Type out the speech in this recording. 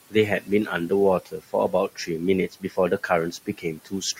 they had been underwater for about three minutes before the currents became too strong